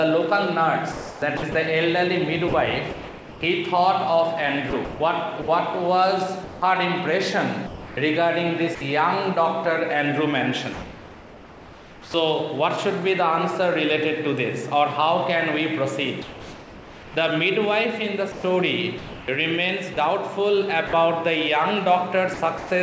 local nurse, that is the elderly midwife, he thought of Andrew. What, what was her impression regarding this young doctor Andrew Manson? So what should be the answer related to this or how can we proceed? The midwife in the story remains doubtful about the young doctor's success